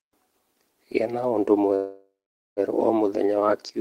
Gĩa na ũndũ mwerũ o mũthenya wa